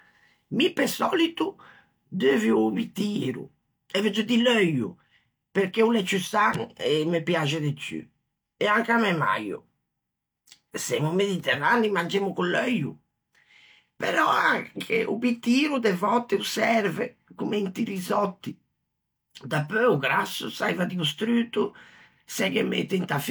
Mi pe sòlito deuvio o bitiro, e veuggio dî l'euio, perché o l'é ciù san e me piaxe de ciù, e anche à mæ maio. Semmi mediterranei, mangemmo con l'euio; però anche o bitiro de vòtte o serve, comme inti risòtti. Dapeu o grasso, saiva à dî o struto, se ghe mette inta